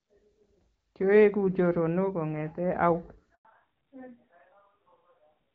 Kyoegu choronok kongeete au?